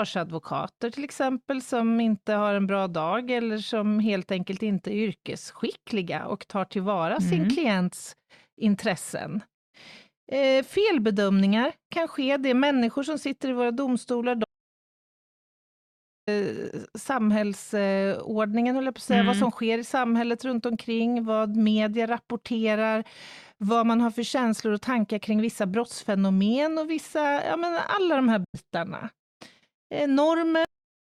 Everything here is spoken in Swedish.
Försvarsadvokater till exempel som inte har en bra dag eller som helt enkelt inte är yrkesskickliga och tar tillvara mm. sin klients intressen. Eh, felbedömningar kan ske. Det är människor som sitter i våra domstolar. De eh, samhällsordningen, eh, Mm. Vad som sker i samhället runt omkring, vad media rapporterar, vad man har för känslor och tankar kring vissa brottsfenomen och vissa, ja men alla de här bitarna. Eh, normer, en